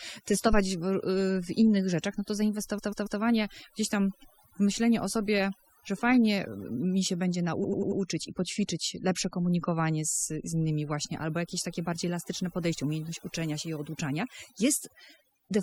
testować w, y, w innych rzeczach, no to zainwestowanie gdzieś tam w myślenie o sobie że fajnie y, mi się będzie nauczyć i poćwiczyć lepsze komunikowanie z, z, innymi właśnie, albo jakieś takie bardziej elastyczne podejście, umiejętność uczenia się i oduczania, jest de